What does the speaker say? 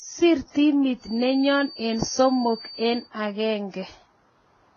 Kisiir timit nenyo eng somok eng agenge